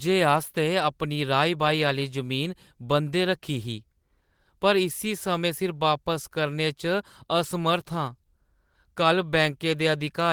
आस्तै अपनी राही-बाही आह्‌ली जमीन बंदै रक्खी ही पर इस्सी समें सिर वापस करने च असमर्थ हा। कल्ल बैंकें दे अधिकारी